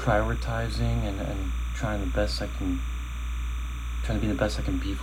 prioritizing and, and trying the best I can, trying to be the best I can be for